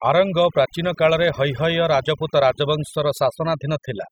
ଆରଙ୍ଗ ପ୍ରାଚୀନ କାଳରେ ହୈହୟ ରାଜପୁତ ରାଜବଂଶର ଶାସନାଧୀନ ଥିଲା ।